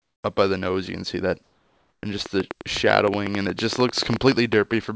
up by the nose, you can see that, and just the shadowing, and it just looks completely derpy for being